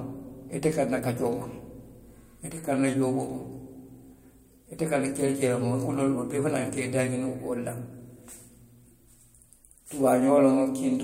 i te kana la kaccoo ma, i te kana la jooboo ma, i te kana kelekeloo ma wo kunu doolu fanaŋ ka i daañiŋ wo le la, tubaañoo loŋ, kintoo